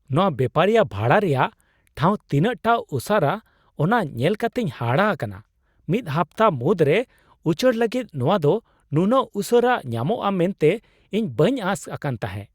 ᱱᱚᱶᱟ ᱵᱮᱯᱟᱨᱤᱭᱟᱹ ᱵᱷᱟᱲᱟ ᱨᱮᱭᱟᱜ ᱴᱷᱟᱶ ᱛᱤᱱᱟᱹᱜ ᱴᱟ ᱚᱥᱟᱨᱟ, ᱚᱱᱟ ᱧᱮᱞ ᱠᱟᱛᱮᱧ ᱦᱟᱦᱟᱲᱟᱜ ᱟᱠᱟᱱᱟ ᱾ ᱢᱤᱫ ᱦᱟᱯᱛᱟ ᱢᱩᱫᱽᱨᱮ ᱩᱪᱟᱹᱲ ᱞᱟᱹᱜᱤᱫ ᱱᱚᱶᱟ ᱫᱚ ᱱᱩᱱᱟᱹᱜ ᱩᱥᱟᱹᱨᱟ ᱧᱟᱢᱚᱜᱼᱟ ᱢᱮᱱᱛᱮ ᱤᱧ ᱵᱟᱹᱧ ᱟᱸᱥ ᱟᱠᱟᱱ ᱛᱟᱦᱮᱸ !